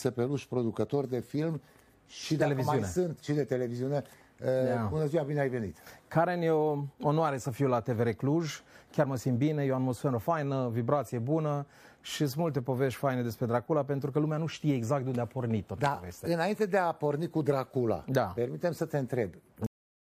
Țepeluș, producător de film și de televiziune. mai sunt și de televiziune Yeah. Da. Bună ziua, bine ai venit! Care e o onoare să fiu la TVR Cluj. Chiar mă simt bine, e o atmosferă faină, vibrație bună și sunt multe povești faine despre Dracula, pentru că lumea nu știe exact de unde a pornit tot da, povestea. Înainte de a porni cu Dracula, da. permitem să te întreb, ai